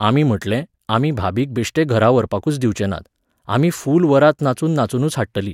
आमी म्हटलें, आमी भाभीक बेश्टे घरा व्हरपाकूच दिवचे नात. आमी फूल वरात नाचून नाचुनूच हाडटलीं.